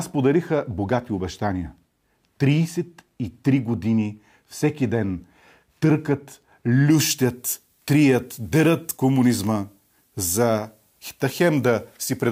подариха богати обещания. 33 години всеки ден търкат, лющят, трият, дърят комунизма за хем да си